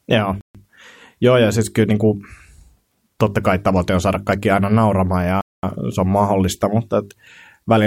Joo. Mm. Joo, ja siis kyllä niin kuin, totta kai tavoite on saada kaikki aina nauramaan ja se on mahdollista, mutta et välillä